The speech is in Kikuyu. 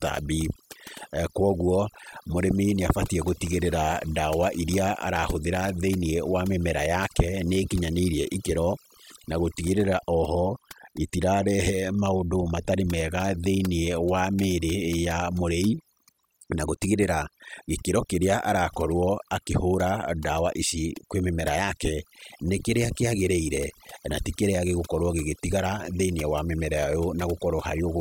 tũtambi. Kwogwo mũrĩmi nĩabatiĩ gũtigĩrĩra ndawa iria arahũthĩra thĩiniĩ wa mĩmera yake nĩ ikinyanĩirie ikĩro, na gũtigĩrĩra oho itirarehe maũndũ matarĩ mega thĩiniĩ wa mĩĩrĩ ya mũrĩi na gũtigĩrĩra gĩkĩro kĩrĩa arakorwo akĩhũũra ndawa ici kwĩ mĩmera yake, nĩ kĩrĩa kĩagĩrĩire na ti kĩrĩa gĩgũkorwo gĩgĩtigara thĩiniĩ wa mĩmera ĩyũ na gũkorwo harĩ